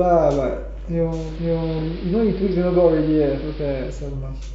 lah but you you know we two weeks never go out already eh ya so sad I miss her so much